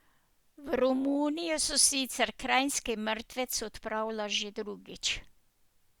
V Romunijo se sicer Kranjski Mrtvec odpravlja že drugič.